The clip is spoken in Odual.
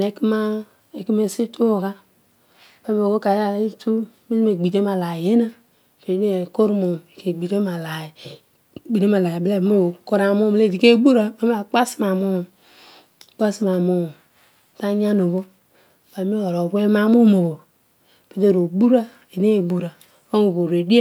ekinesi itugha pani oghool itu itu ne gbidia malaeeha poeedi ne koor muun eki egbidia ma lail ebele pani oruokoor anuuro lo eedi kebura pani wa kpasi marouun kpasi mamuun ta yan obho pani ooroaar oghuerol anuum obho peei oru obura eedi ne bura parol oboor edian